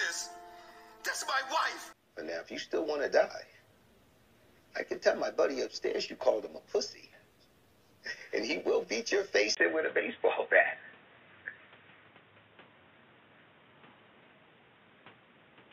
this! That's my wife! But now, if you still want to die, I can tell my buddy upstairs you called him a pussy. And he will beat your face in with a baseball bat.